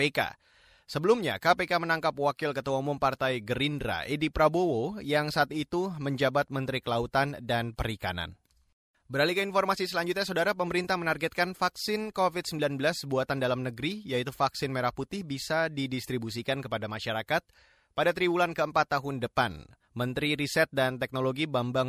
KPK. Sebelumnya, KPK menangkap Wakil Ketua Umum Partai Gerindra, Edi Prabowo, yang saat itu menjabat Menteri Kelautan dan Perikanan. Beralih ke informasi selanjutnya, saudara, pemerintah menargetkan vaksin COVID-19 buatan dalam negeri, yaitu vaksin merah putih, bisa didistribusikan kepada masyarakat pada triwulan keempat tahun depan. Menteri Riset dan Teknologi Bambang